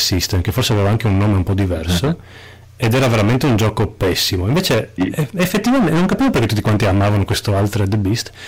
System che forse aveva anche un nome un po' diverso uh-huh. ed era veramente un gioco pessimo invece effettivamente non capivo perché tutti quanti amavano questo Altered the Beast